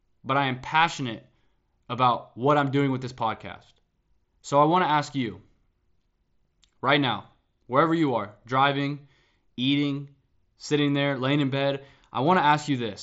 But I am passionate about what I'm doing with this podcast. So I want to ask you right now, wherever you are, driving, eating, sitting there, laying in bed, I want to ask you this